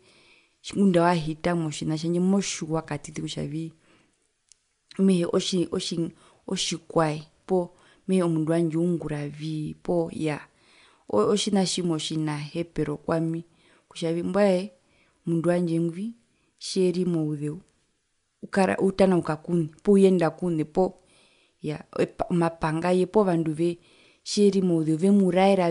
ngunda auhiyahita motjina tjandje motjiwa katiti kutjavii mehee otjina otji otji mehee otjikwae poo meheeomundu wandje uunguravii poo iyaa otjina tjimwe otjinahepero kwami kutjavi mbwae omundu wandje ngwi tjeri mouzeu ukara poo utanauka kuune poo uyenda kuune poo iyaa omapangaye poo vanduve tjeri mouzeu vemuraeravi